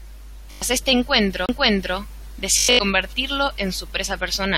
Tras este encuentro, decide convertirlo en su presa personal.